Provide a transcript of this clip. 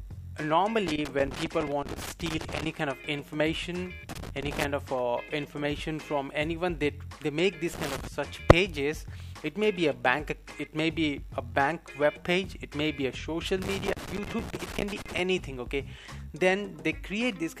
normally when people want to steal any kind of information any kind of uh, information from anyone they they make these kind of such pages it may be a bank it may be a bank web page it may be a social media youtube it can be anything okay then they create these